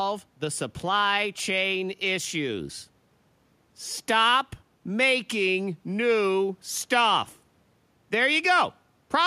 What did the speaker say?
the supply chain issues stop making new stuff. There you go. Problem